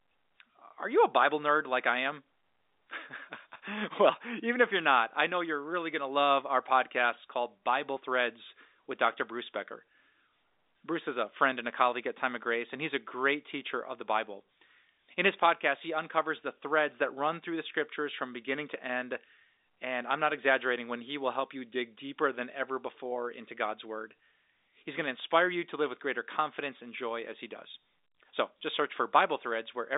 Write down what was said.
Are you a Bible nerd like I am? well, even if you're not, I know you're really going to love our podcast called Bible Threads with Dr. Bruce Becker. Bruce is a friend and a colleague at Time of Grace, and he's a great teacher of the Bible. In his podcast, he uncovers the threads that run through the scriptures from beginning to end. And I'm not exaggerating when he will help you dig deeper than ever before into God's Word. He's going to inspire you to live with greater confidence and joy as he does. So just search for Bible Threads wherever